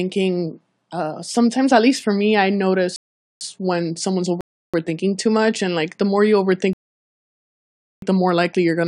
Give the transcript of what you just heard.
overthinking uh, sometimes at least for me i notice when someone's overthinking too much and like the more you overthink the more likely you're going